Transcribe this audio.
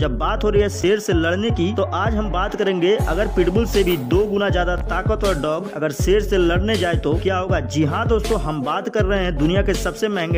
जब बात हो रही है शेर से लड़ने की तो आज हम बात करेंगे अगर पिटबुल से भी दो गुना ज्यादा ताकतवर डॉग अगर शेर से लड़ने जाए तो क्या होगा जी हाँ दोस्तों हम बात कर रहे हैं दुनिया के सबसे महंगे